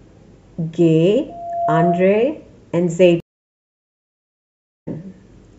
Gay Andrae and Zayden